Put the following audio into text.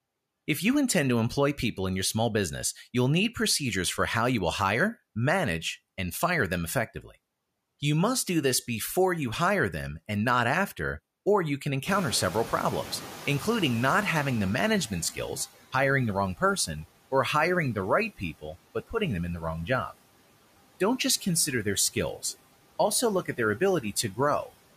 If you intend to employ people in your small business, you'll need procedures for how you will hire, manage, and fire them effectively. You must do this before you hire them and not after, or you can encounter several problems, including not having the management skills, hiring the wrong person, or hiring the right people but putting them in the wrong job. Don't just consider their skills, also look at their ability to grow,